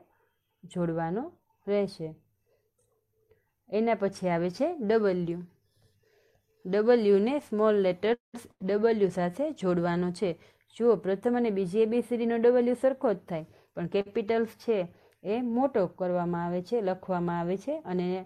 જોડવાનું રહેશે એના પછી આવે છે ડબલ્યુ ડબલ્યુને સ્મોલ લેટર્સ ડબલ્યુ સાથે જોડવાનો છે જુઓ પ્રથમ અને બીજી સીડીનો ડબલ્યુ સરખો જ થાય પણ કેપિટલ્સ છે એ મોટો કરવામાં આવે છે લખવામાં આવે છે અને